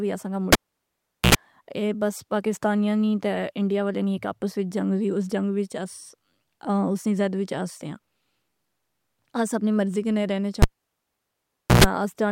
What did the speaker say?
وی اساں کا موڑی اے بس پاکستانیاں نی تہ انڈیا والیاں نی اک آپس وچ جنگ زی اس جنگ وچ اس اس نی زد وچ اس نیاں۔ اس اپنی مرضی کنے رہنے اس